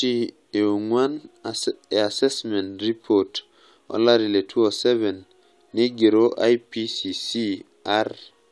e ongwan e Assessment Report olari le 2007 naigero IPCC[AR4].